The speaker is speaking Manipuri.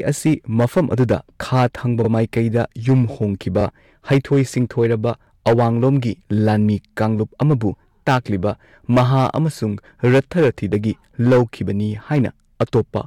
ꯑꯁꯤ ꯃꯐꯝ ꯑꯗꯨꯗ ꯈꯥ ꯊꯪꯕ ꯃꯥꯏꯀꯩꯗ ꯌꯨꯝꯍꯣꯡꯈꯤꯕ ꯍꯩꯊꯣꯏ ꯁꯤꯡꯊꯣꯏꯔꯕ ꯑꯋꯥꯡꯂꯣꯝꯒꯤ ꯂꯥꯟꯃꯤ ꯀꯥꯡꯂꯨꯞ ꯑꯃꯕꯨ ꯇꯥꯛꯂꯤꯕ ꯃꯍꯥ ꯑꯃꯁꯨꯡ ꯔꯥꯊꯥ ꯔꯥꯊꯤꯗꯒꯤ ꯂꯧꯈꯤꯕꯅꯤ ꯍꯥꯏꯅ ꯑꯇꯣꯞꯄ